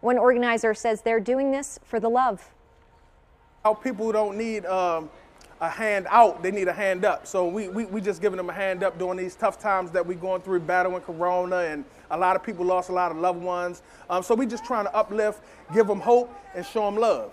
One organizer says they're doing this for the love. Our people don't need um, a hand out, they need a hand up. So we, we, we just giving them a hand up during these tough times that we're going through, battling Corona, and a lot of people lost a lot of loved ones. Um, so we just trying to uplift, give them hope, and show them love.